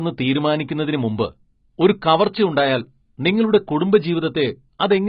തീരുമാനിക്കുന്നതിന് മുമ്പ് ഒരു കവർച്ച ഉണ്ടായാൽ നിങ്ങളുടെ കുടുംബജീവിതത്തെ അത് എങ്ങനെ